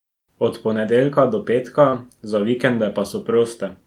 Od ponedeljka do petka, za vikende pa so proste.